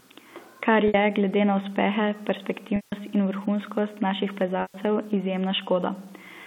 Kar je, glede na uspehe, perspektivnost in vrhunskost naših plezalcev, izjemna škoda.